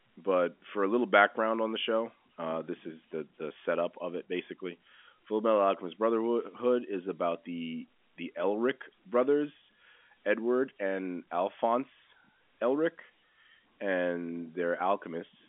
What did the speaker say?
but for a little background on the show, uh, this is the the setup of it basically. Full Metal Alchemist Brotherhood is about the the Elric brothers, Edward and Alphonse Elric, and they're alchemists.